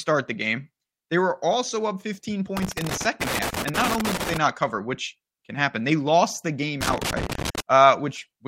start the game. They were also up 15 points in the second half, and not only did they not cover, which can happen. They lost the game outright, uh, which we